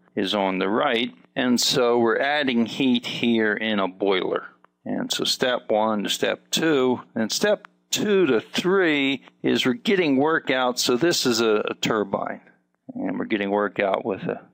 is on the right. And so we're adding heat here in a boiler. And so step one to step two. And step two to three is we're getting work out. So this is a, a turbine, and we're getting work out with a